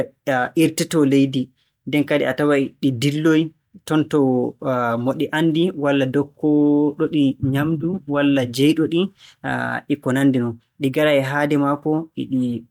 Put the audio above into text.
irtitoo leydi. Nden kadi a taway ɗi ndilloyii ton to mo ɗi anndi walla dokkooɗo-ɗi nyaamndu walla jeyɗo-ɗi e ko nanndi non. Ɗi ngaray haade maako, e ɗi